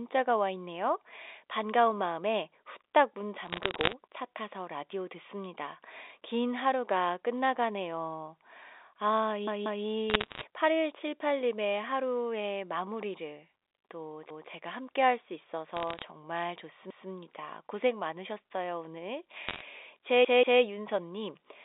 문자가 와 있네요. 반가운 마음에 후딱 문 잠그고 차 타서 라디오 듣습니다. 긴 하루가 끝나가네요. 아, 이 8178님의 하루의 마무리를 또 제가 함께 할 수 있어서 정말 좋습니다. 고생 많으셨어요, 오늘. 제윤선님,